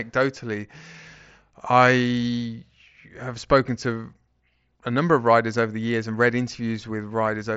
anecdotally, I have spoken to a number of riders over the years and read interviews with riders over